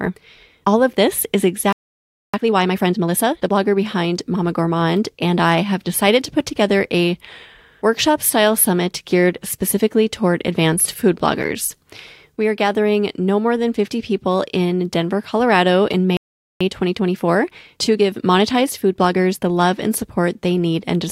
All of this is exactly why my friend Melissa, the blogger behind Mama Gourmand, and I have decided to put together a workshop style summit geared specifically toward advanced food bloggers. We are gathering no more than 50 people in Denver, Colorado in May 2024 to give monetized food bloggers the love and support they need and